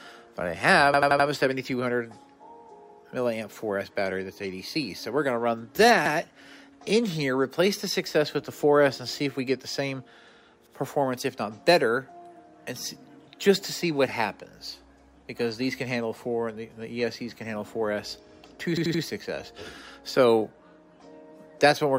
But I have a 7200 milliamp 4S battery that's 80C. So we're going to run that in here, replace the success with the 4S and see if we get the same performance, if not better, and see, just to see what happens. Because these can handle 4 and the, the ESCs can handle 4S to 6S. So that's what we're